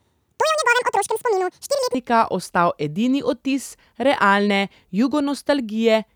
To je v njegovem otroškem spominu štiriletnika ostal edini odtis realne jugonostalgije,